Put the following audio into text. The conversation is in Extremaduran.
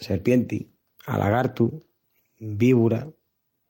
serpienti, alagartu, víbura,